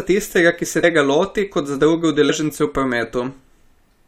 tistega, ki se tega loti, kot za druge udeležence v prometu.